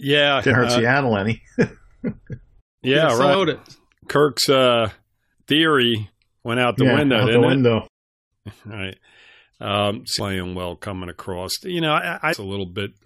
Yeah. Didn't hurt uh, Seattle any. yeah, yeah, so right. noticed. Kirk's uh, theory went out the yeah, window. Out the window. right. Um, playing well coming across. You know, I, I, a little bit